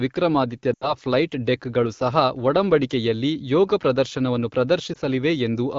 ವಿಕ್ರಮಾದಿತ್ಯದ flight ಡೆಕ್ಗಳು ಸಹ ಒಡಂಬಡಿಕೆಯಲ್ಲಿ ಯೋಗ ಪ್ರದರ್ಶನವನ್ನು ಪ್ರದರ್ಶಿಸಲಿವೆ, ಎಂದು